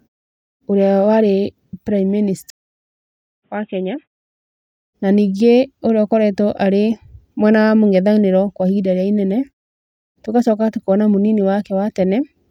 ũrĩa warĩ prime minister, wa Kenya, na ningĩ ũrĩa ũkoretwo arĩ mwena wa mũng'ethanĩro kwa ihinda rĩrĩa inene. Tugacoka tũkona mũnini wake wa tene,